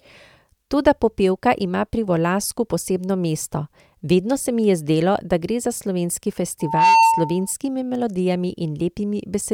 Toda Popevka ima pri Volasku posebno mesto: "Vedno se mi je zdelo, da gre za slovenski festival s slovenskimi melodijami in lepimi